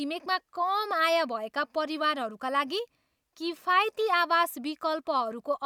छिमेकमा कम आय भएका परिवारहरूका लागि किफायती आवास विकल्पहरूको